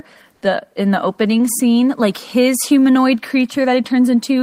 the in the opening scene, like his humanoid creature that he turns into,